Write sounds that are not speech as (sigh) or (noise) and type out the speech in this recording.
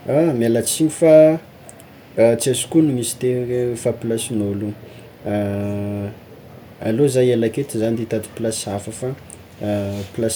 Ah miala tsiny fa ah tsy azoko onony izy teo efa plasin'ologno, (hesitation) alô zah hiala aketo zagny hitady plasy hafa fa